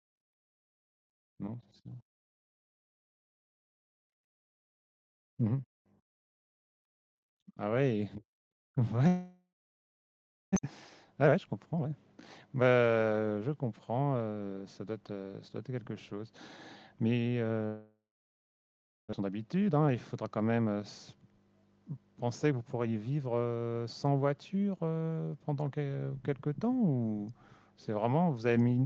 Non, c'est sûr. Mhm. Ah ouais, ouais, ouais, ouais, je comprends, ouais. Bah, euh, je comprends, euh, ça doit être, euh, ça doit être quelque chose. Mais euh, question d'habitude, hein, il faudra quand même euh, s- penser que vous pourriez vivre euh, sans voiture euh, pendant que- quelque temps ou c'est vraiment, vous avez mis,